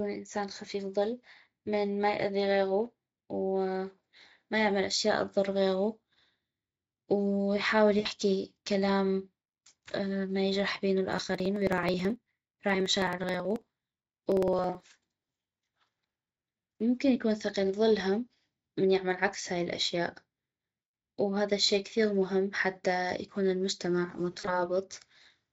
الانسان يكون خفيف ظل من ما يأذي غيغو وما يعمل اشياء تظر غيغو ويحاول يحكي كلام ما يجرح بينو الاخرين ويراعيهم يراعي مشاعر غيغو ممكن يكون ثقيل ظل هم من يعمل عكس هاي الاشياء وهذا الشي كثيغ مهم حتى يكون المجتمع مترابط